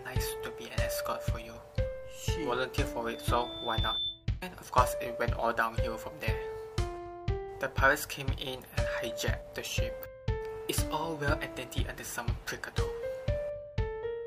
nice to be an escort for you. She volunteered for it, so why not? And of course, it went all downhill from there the pirates came in and hijacked the ship. It's all well and dandy under some precado.